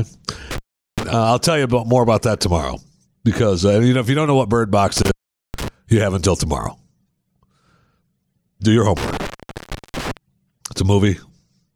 uh, I'll tell you about more about that tomorrow because, uh, you know, if you don't know what bird box you have until tomorrow. Do your homework. It's a movie,